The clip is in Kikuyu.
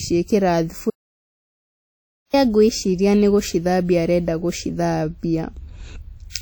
gũciĩkĩra thuburia-inĩ, harĩa ngwĩciria nĩgũcithambia arenda gũcithambia,